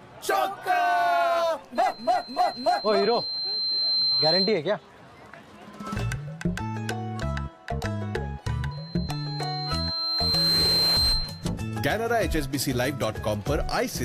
चौका ओ hero guarantee है क्या Canara H S B C life dot com पर आई